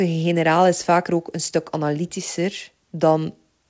generaal is vaker ook een stuk analytischer dan